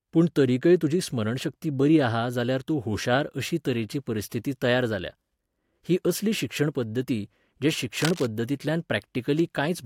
पूण तरीकय तुजी स्मरणशक्ती बरी आहा जाल्यार तूं हुशार अशी तरेची परिस्थिती तयार जाल्या. ही असली शिक्षण पद्दती, जे शिक्षण पद्दतींतल्यान प्रॅक्टिकली कांयच